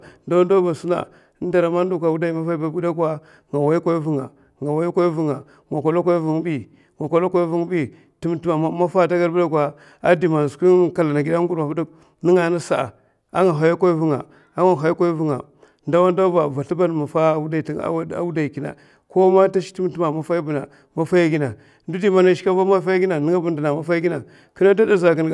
ndawa ndawa a sana indara man dakwa maffai babga dakwa nga wayakwan vunga nga kwala kwan vung bi nga kwala kwan vung bi tem tema man maffaiya afa gad bidakwa a indi man skwi in kalana gida ngur maff dak ninga nasa a nga hayakwan vunga, nga haya kwan vunga ndawa ndawa ba va slibat maffa wudai kina ko man ta shik tema tina maffaibe maffaiya gina mdau mana shka ava maffaiba ningaba indina a maffai gina kina da dazha a kin